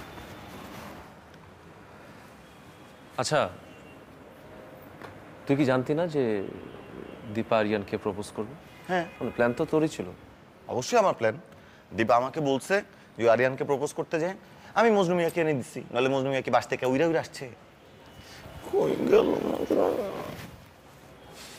আচ্ছা তুই কি জানতি না যে দীপা আরিয়ানকে প্রপোজ করবে হ্যাঁ মানে প্ল্যান তো তোরই ছিল অবশ্যই আমার প্ল্যান দীপা আমাকে বলছে যে আরিয়ানকে প্রপোজ করতে যায় আমি মজনু মিয়াকে এনে দিচ্ছি নাহলে মজনু মিয়াকে বাস থেকে উইরা উইরা আসছে কই গেল